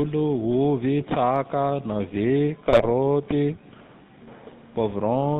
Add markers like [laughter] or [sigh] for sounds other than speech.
[noise] ovy, [noise] traka, [noise] nave, [noise] karôte, [noise] poivron,